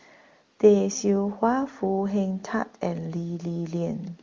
Tay Seow Huah Foo Hing Tatt and Lee Li Lian